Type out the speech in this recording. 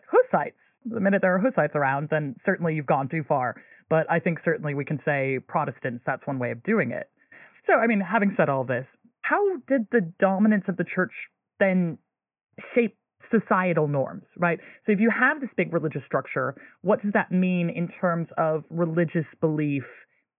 Hussites. The minute there are Hussites around, then certainly you've gone too far. But I think certainly we can say Protestants, that's one way of doing it. So, I mean, having said all this, how did the dominance of the church then shape societal norms, right? So if you have this big religious structure, what does that mean in terms of religious belief,